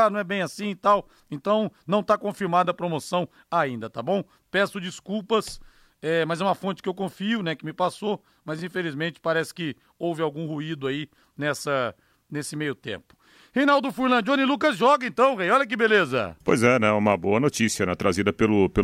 ah, não é bem assim e tal. Então, não está confirmada a promoção ainda, tá bom? Peço desculpas. É, mas é uma fonte que eu confio, né, que me passou, mas infelizmente parece que houve algum ruído aí nessa, nesse meio tempo. Reinaldo Furlan, Johnny Lucas joga então, rei. Olha que beleza. Pois é, né? Uma boa notícia, né? Trazida pelo, pelo